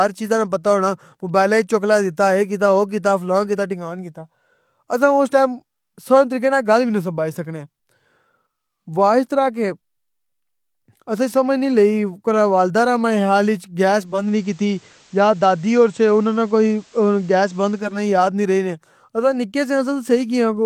ہر چیزاں نا پتہ ہونا مبائل کی چوکلا دیتا اے کیتا او کیتا فلانیاں کیتا ڈھیک آن کیتا۔ اسساں اس ٹائم سوہنے طریقے نال گل وی نا سے بائی سکنے۔ ہویا اس طرح کہ اسساں سمجھ نی لئی، والدہ ماڑے خیال وچ کے گیس بند نی سی کیتی۔ یا دادی ہور سے اننا کی گیس بند کرے نی یاد نیا رہی، اسساں نکے سے